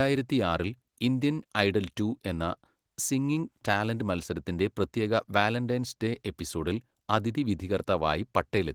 രണ്ടായിരത്തിയാറിൽ, 'Indian idol two' എന്ന singing talent മത്സരത്തിൻ്റെ പ്രത്യേക വാലെൻ്റെയ്ൻസ് ഡേ എപ്പിസോഡിൽ അതിഥി വിധികർത്താവായി പട്ടേൽ